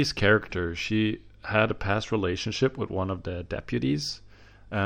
character, she had a past relationship with one of the deputies,